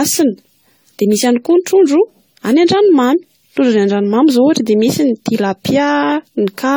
de misy iany koa ny trondro any andranomamy. Ny trondro any andranomamy zao ohatra de misy ny tilapia, ny